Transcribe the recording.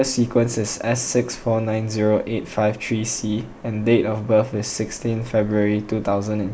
Sequence is S six four nine zero eight five three C and date of birth is sixteen February two thousand and